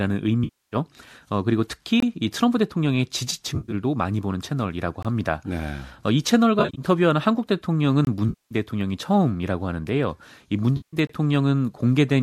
의미겠죠. 어, 그리고 특히 이 트럼프 대통령의 지지층들도 많이 보는 채널이라고 합니다. 네. 어, 이 채널과 인터뷰하는 한국 대통령은 문재인 대통령이 처음이라고 하는데요. 이 문재인 대통령은 공개된